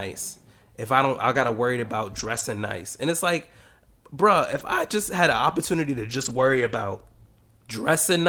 nice. If I don't, I gotta worry about dressing nice." And it's like, bruh, if I just had an opportunity to just worry about dressing